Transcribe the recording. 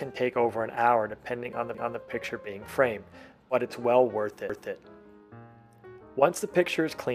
can take over an hour depending on the picture being framed, but it's well worth it. Once the picture is cleaned,